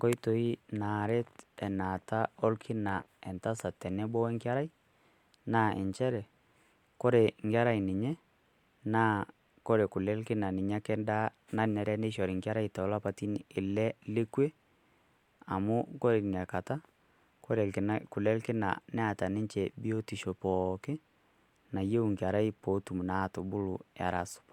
inkoitoi naaret enaata olkina entasat tenebo oenkerai, naa inchere kore enkerai ninye naa kore kole olkina ninye ake endaa nanare neishori enkerai toolapaitin ille le kwe amu kore inakata, kore kole elkina neata ninche biotisho pooki nayieu nkerai peotum naatubulu era supat